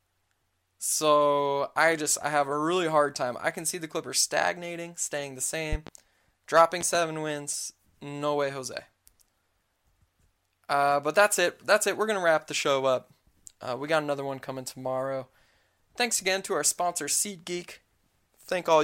So I just I have a really hard time. I can see the Clippers stagnating, staying the same, dropping seven wins. No way, Jose. Uh, but that's it. That's it. We're going to wrap the show up. Uh, we got another one coming tomorrow. Thanks again to our sponsor, SeatGeek. Thank all